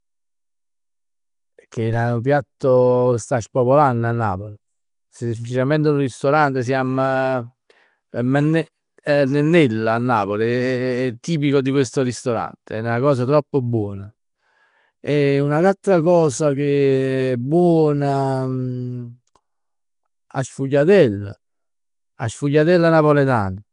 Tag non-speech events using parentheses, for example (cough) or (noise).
Pecchè è nu piatto che sta spopolann a Napoli. S- specialmente 'o ristorante ca s' chiamm (hesitation) Nennella a Napoli (hesitation) è tipico di questo ristorante. È 'na cosa troppo buona. E un'altra cosa che (hesitation) buona (hesitation) 'a sfugliatell. 'A sfugliatell napoletan